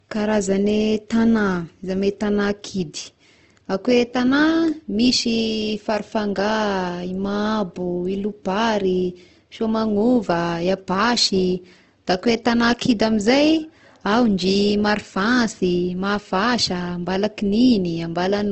Karazagne tagnà za me tagnà kidy, ao ko eh tagnà misy Farafanga, i Mahabo, i Lopary, Soamagnova, i Apasy, da ko eh tagnà kidy amin'izay: ao ndry Marofansy, Mahafasa, Ambalakigniny,